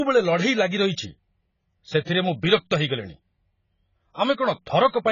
ସବୁବେଳେ ଲଢ଼େଇ ଲାଗିରହିଚି, ସେଥିରେ ମୁଁ ବିରକ୍ତ ହେଇଗଲିଣି । ଆମେ କ'ଣ ଥରକ ପାଇଁ